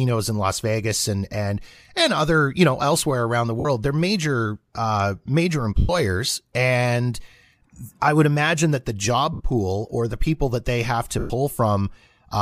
in Las Vegas and and and other you know elsewhere around the world they're major uh, major employers and I would imagine that the job pool or the people that they have to pull from